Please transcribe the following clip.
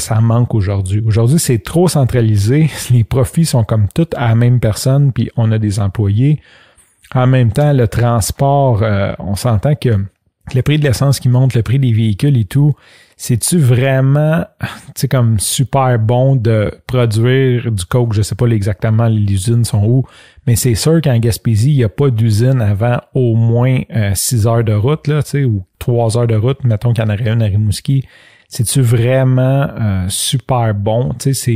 ça manque aujourd'hui. Aujourd'hui, c'est trop centralisé. Les profits sont comme tous à la même personne, puis on a des employés. En même temps, le transport, euh, on s'entend que le prix de l'essence qui monte, le prix des véhicules et tout, c'est-tu vraiment comme super bon de produire du coke? Je ne sais pas exactement les usines sont où, mais c'est sûr qu'en Gaspésie, il n'y a pas d'usine avant au moins 6 euh, heures de route, là, ou 3 heures de route. Mettons qu'il y en aurait une à Rimouski. C'est-tu vraiment euh, super bon?